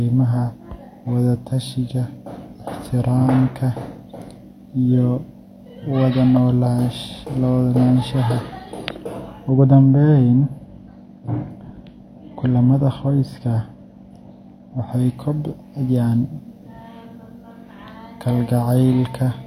qiimaha wada-tashiga, ixtiraamka, iyo wada noolaanshaha. Ugu dambeyn, kulamada qoyska waxay kobciyaan kalgacaylka,